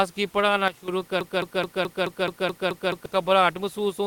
गी पढ़ाना शुरू करने घबराट मसूस